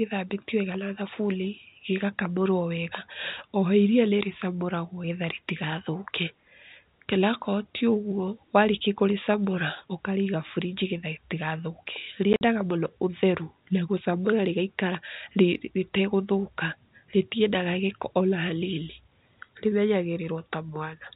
gĩthambĩtio wega na thabuni, gĩgakamũrwo wega, oho iria nĩ rĩcamuragwo getha rĩtigathũke. Kana akoo ti ũguo warĩkia kũrĩcamũra, ũkarĩiga burinji getha rĩtigathũke, rĩendaga mũno ũtheru na gũcamũra rĩgaikara rĩtegũthũka, rĩtiendaga gĩko ona hanini, rĩmenyagĩrĩrwo ta mwana.